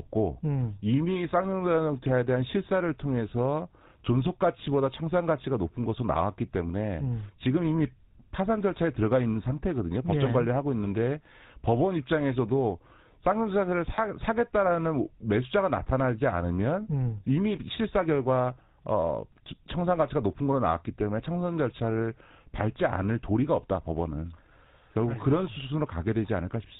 없고 음. 이미 쌍용자동차에 대한 실사를 통해서 존속 가치보다 청산 가치가 높은 것으로 나왔기 때문에 음. 지금 이미 파산 절차에 들어가 있는 상태거든요. 법정 예. 관리하고 있는데 법원 입장에서도 쌍용자를 동차 사, 겠다라는 매수자가 나타나지 않으면 음. 이미 실사 결과 어, 청산 가치가 높은 걸로 나왔기 때문에 청산 절차를 밟지 않을 도리가 없다 법원은 결국 알겠습니다. 그런 수순으로 가게 되지 않을까